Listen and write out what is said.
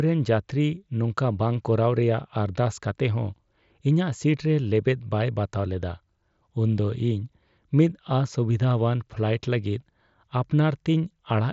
ᱨᱮᱱ ᱡᱟᱹᱛᱨᱤ ᱱᱚᱝᱠᱟ ᱵᱟᱝ ᱠᱚᱨᱟᱣ ᱨᱮᱭᱟᱜ ᱟᱨᱫᱟᱥ ᱠᱟᱛᱮᱜ ᱦᱚᱸ ᱤᱧᱟᱹᱜ ᱥᱤᱴ ᱨᱮ ᱞᱮᱵᱮᱫ ᱵᱟᱭ ᱵᱟᱛᱟᱣ ᱞᱮᱫᱟ ᱩᱱᱫᱚ ᱤᱧ ᱢᱤᱫ ᱚᱥᱩᱵᱤᱫᱟᱣᱟᱱ ᱯᱷᱞᱟᱭᱤᱴ ᱞᱟᱹᱜᱤᱫ ᱟᱯᱱᱟᱨ ᱛᱮᱧ ᱟᱲᱟᱜ